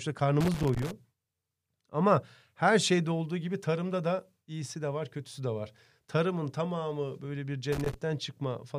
karnımız doyuyor. Ama her şeyde olduğu gibi tarımda da iyisi de var kötüsü de var. Tarımın tamamı böyle bir cennetten çıkma